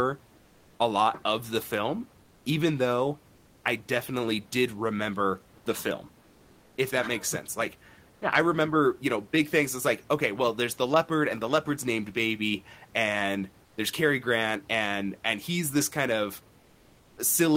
a lot of the film, even though I definitely did remember the film, if that makes sense. Like, yeah. I remember, you know, big things. It's like, okay, well, there's the leopard, and the leopard's named Baby, and there's Cary Grant, and and he's this kind of silly